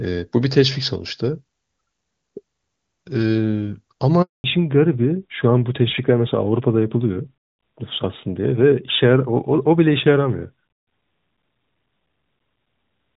Ee, bu bir teşvik sonuçta. Ee, ama işin garibi şu an bu teşvikler mesela Avrupa'da yapılıyor nüfus artsın diye ve işe yara- o, o, o bile işe yaramıyor.